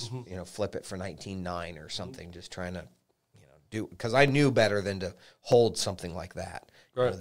mm-hmm. you know flip it for nineteen nine or something, mm-hmm. just trying to you know do because I knew better than to hold something like that. Right. You know,